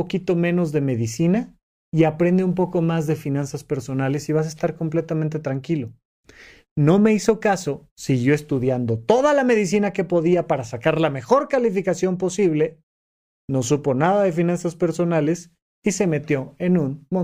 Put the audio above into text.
poquito menos de medicina y aprende un poco más de finanzas personales y vas a estar completamente tranquilo. No me hizo caso, siguió estudiando toda la medicina que podía para sacar la mejor calificación posible, no supo nada de finanzas personales y se metió en un